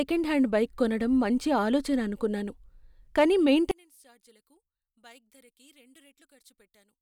Second hand bike కొనడం మంచి ఆలోచన అనుకున్నాను, కానీ మెయింటెనెన్స్ ఛార్జీలకు బైక్ ధరకి రెండు రెట్లు ఖర్చు పెట్టాను.